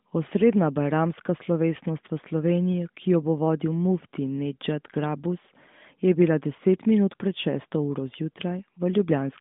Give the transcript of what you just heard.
Osrednja bajramska slovesnost v Sloveniji, ki jo bo vodil mufti Nedžad Grabus, je bila deset minut pred šesto uro zjutraj v ljubljanski